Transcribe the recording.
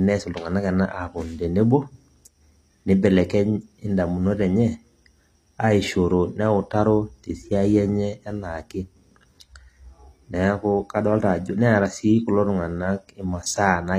teneton iltunganak tenebo , nibelekeny indamunot enye aishoro neutaro tesiai enye anaake . Neku kadolta ajo , neeta sii kulo tunganak imasaa